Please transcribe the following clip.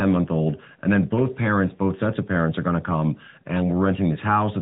month old, and then both parents, both sets of parents are going to come, and we're renting this house. It's